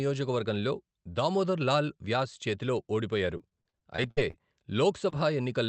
నియోజకవర్గంలో దామోదర్ లాల్ వ్యాస్ చేతిలో ఓడిపోయారు, అయితే లోక్సభ ఎన్నికల్లో